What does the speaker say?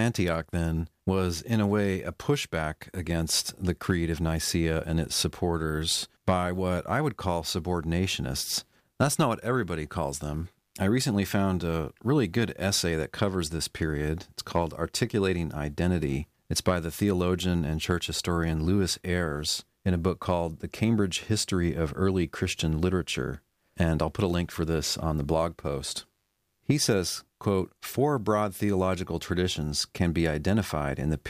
Antioch then was, in a way, a pushback against the Creed of Nicaea and its supporters by what I would call subordinationists. That's not what everybody calls them. I recently found a really good essay that covers this period. It's called Articulating Identity. It's by the theologian and church historian Lewis Ayres in a book called The Cambridge History of Early Christian Literature. And I'll put a link for this on the blog post. He says, quote, four broad theological traditions can be identified in the